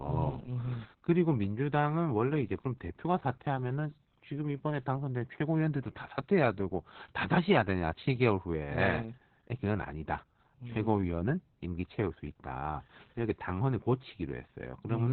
음, 음, 음, 그리고 민주당은 원래 이제 그럼 대표가 사퇴하면은 지금 이번에 당선된 최고위원들도 다 사퇴해야 되고 다 다시 해야 되냐 7개월 후에 네. 그건 아니다. 음. 최고위원은 임기 채울 수 있다. 이렇게 당헌을 고치기로 했어요. 그러면은